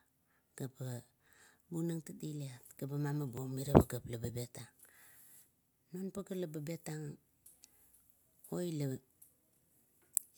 Pa bunang tatailit ga ba magamagabuong mere pageap laba bet ang. Non pagea leba bet tang poi la